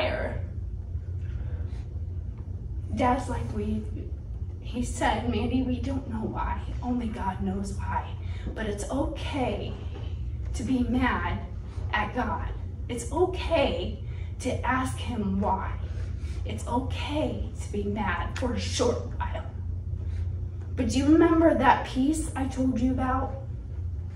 fire. Dad's like, we he said, Mandy, we don't know why. Only God knows why. But it's okay to be mad at God. It's okay to ask him why. It's okay to be mad for a short while. But do you remember that piece I told you about?